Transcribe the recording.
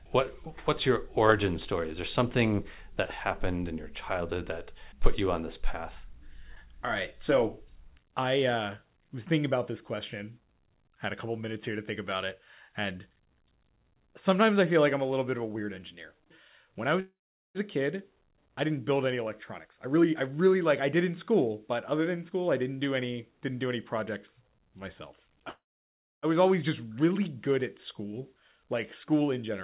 what what's your origin story? Is there something that happened in your childhood that put you on this path? All right, so I uh, was thinking about this question had a couple minutes here to think about it. And sometimes I feel like I'm a little bit of a weird engineer. When I was a kid, I didn't build any electronics. I really, I really like I did in school, but other than school, I didn't do any didn't do any projects myself. I was always just really good at school, like school in general,